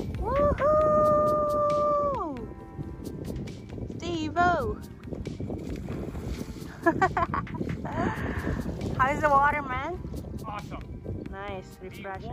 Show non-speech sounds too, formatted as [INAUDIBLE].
Woohoo! [LAUGHS] How's the water, man? Awesome. Nice, refreshing.